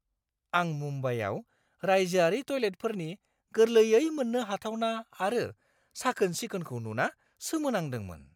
आं मुम्बाइआव रायजोआरि टयलेटफोरनि गोरलैयै मोननो हाथावना आरो साखोन-सिखोनखौ नुना सोमोनांदोंमोन।